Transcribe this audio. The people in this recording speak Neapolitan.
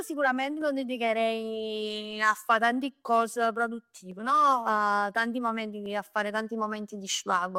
sicuramente lo dedicherei a fa tanti cos produttiv no? Tanti momenti, a fare tanti momenti di svago.